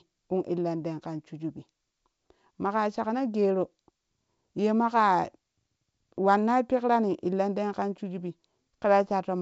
in illonden ti shigi maƙaa shakna geero ye maƙa wanna pigrani in illonden kan shujubi kɛ ta sha toomon